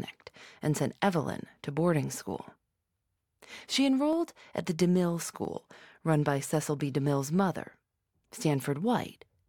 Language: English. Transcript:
and sent Evelyn to boarding school. She enrolled at the DeMille School, run by Cecil B. DeMille's mother. Stanford White